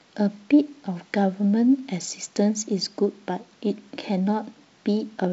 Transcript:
A bit of government assistance is good but IT cannot be A